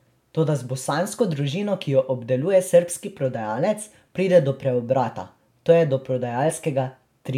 Toda z bosansko družino, ki jo obdeluje srbski prodajalec, pride do preobrata, to je do prodajalskega